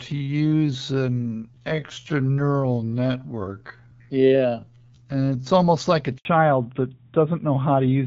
to use an extra neural network. Yeah. And it's almost like a child that doesn't know how to use its legs yet. It's young. It's young.